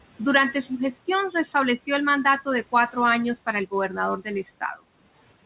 Durante su gestión restableció el mandato de cuatro años para el gobernador del estado.